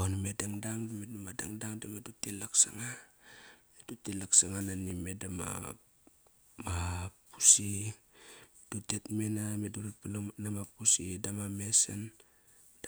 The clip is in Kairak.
toqor name dangdang. Dangdang meda me dangdang dame du utilak sanga. Dut tilak sanga nani me dama ma, ma pusi, dut tet mam mena, meda urit palang mat nama pusi dama mesan Da